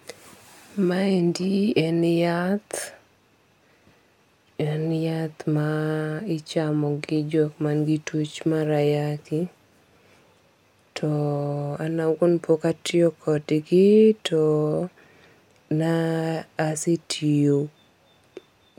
Ma endi en yath en yath ma ichamo gi jok ma ni gi twoch mar ayaki, to an awuon to pok atiyo kod gi to ne asetiyo